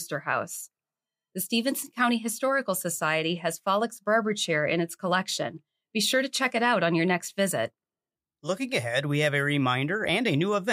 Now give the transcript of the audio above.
House. The Stephenson County Historical Society has Follick's barber chair in its collection, be sure to check it out on your next visit. Looking ahead, we have a reminder and a new